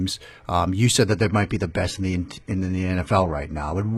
Um, you said that they might be the best in the, in, in the NFL right now. And